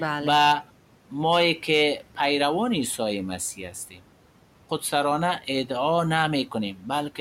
بله. و ما که پیروان عیسی مسیح هستیم خودسرانه ادعا نمی کنیم بلکه